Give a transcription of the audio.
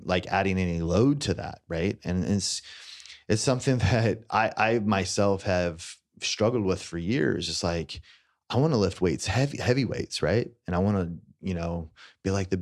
like adding any load to that, right? And it's it's something that I I myself have struggled with for years. It's like I want to lift weights, heavy heavy weights, right? And I want to you know be like the